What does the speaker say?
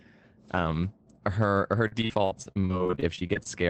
Um, her her default mode if she gets scared